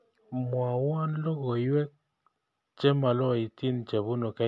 Mwawon logoywek chemaloityin chebunu